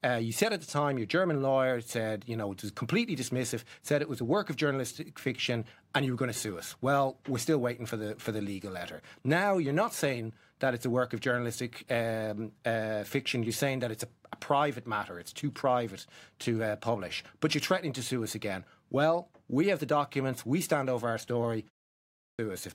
Uh, you said at the time, your German lawyer said, you know, it was completely dismissive, said it was a work of journalistic fiction, and you were going to sue us. Well, we're still waiting for the, for the legal letter. Now, you're not saying that it's a work of journalistic um, uh, fiction. You're saying that it's a, a, private matter. It's too private to uh, publish. But you're threatening to sue us again. Well, we have the documents. We stand over our story sue us if